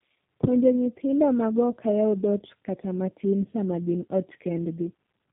puonjo nyithindo magOk ayaw dhoot kata matin sama gin ot kendgi